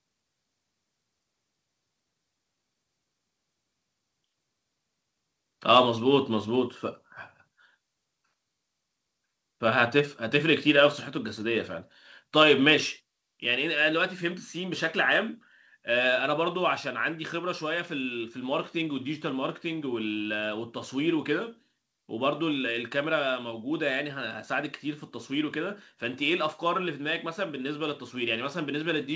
اه مظبوط مظبوط ف... فهتف هتفرق كتير قوي في صحته الجسديه فعلا طيب ماشي يعني إن- انا دلوقتي فهمت السين بشكل عام آه، انا برضو عشان عندي خبره شويه في ال- في الماركتينج والديجيتال ماركتينج وال- والتصوير وكده وبرضو ال- الكاميرا موجوده يعني ه- هساعدك كتير في التصوير وكده فانت ايه الافكار اللي في دماغك مثلا بالنسبه للتصوير يعني مثلا بالنسبه